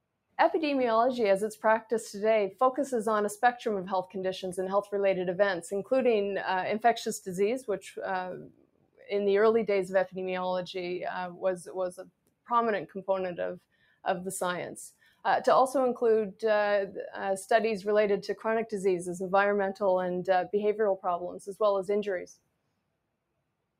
Epidemiology, as it's practiced today, focuses on a spectrum of health conditions and health related events, including uh, infectious disease, which uh, in the early days of epidemiology uh, was, was a prominent component of of the science. Uh, to also include uh, uh, studies related to chronic diseases, environmental and uh, behavioral problems, as well as injuries.